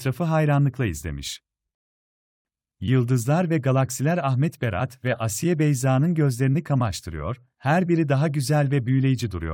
etrafı hayranlıkla izlemiş. Yıldızlar ve galaksiler Ahmet Berat ve Asiye Beyza'nın gözlerini kamaştırıyor, her biri daha güzel ve büyüleyici